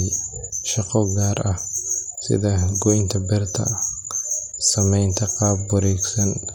shaqo gaar ah sida goynta birta, samaynta qaab wareegsan